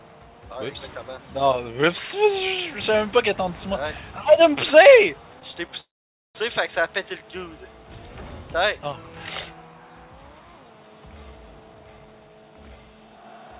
ah, Oups. Non, je savais même pas qu'elle était en dessous de moi. Arrête de me pousser! Je t'ai poussé, fait que ça a pété le coude. T'es. Ah.